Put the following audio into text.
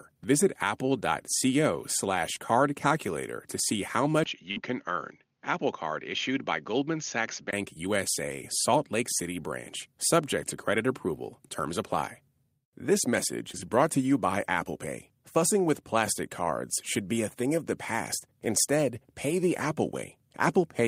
Visit apple.co slash card calculator to see how much you can earn. Apple Card issued by Goldman Sachs Bank USA, Salt Lake City branch. Subject to credit approval. Terms apply. This message is brought to you by Apple Pay. Fussing with plastic cards should be a thing of the past. Instead, pay the Apple way. Apple Pay